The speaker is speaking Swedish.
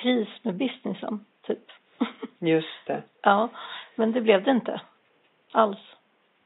kris med businessen, typ. Just det. ja, men det blev det inte alls.